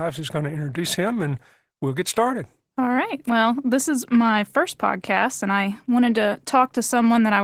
is going to introduce him, and we'll get started. All right. Well, this is my first podcast, and I wanted to talk to someone that I